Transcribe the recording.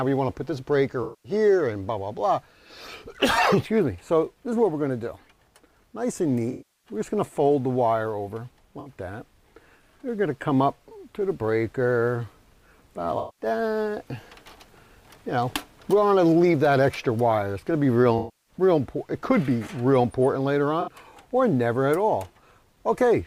we want to put this breaker here and blah, blah, blah. Excuse me. So this is what we're going to do. Nice and neat. We're just going to fold the wire over like that. We're going to come up to the breaker about that. You know, we want to leave that extra wire. It's going to be real, real important. It could be real important later on or never at all. Okay,